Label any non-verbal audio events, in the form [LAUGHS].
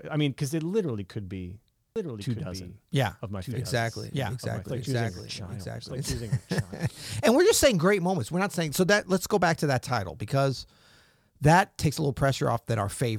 I mean, because it literally could be two dozen. Yeah, of my favorites. Exactly. You know? Exactly. It's like choosing your child or something. [LAUGHS] and we're just saying great moments. We're not saying so that. Let's go back to that title because that takes a little pressure off that are favorite.